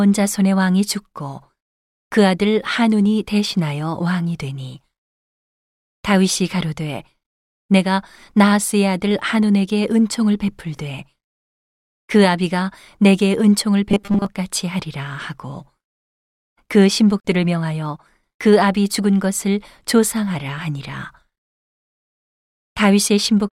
자손의 왕이 죽고 그 아들 한운이 대신하여 왕이 되니 다윗이 가로되 내가 나하스의 아들 한운에게 은총을 베풀되 그 아비가 내게 은총을 베푼 것 같이 하리라 하고 그 신복들을 명하여 그 아비 죽은 것을 조상하라 하니라 다윗의 신복들이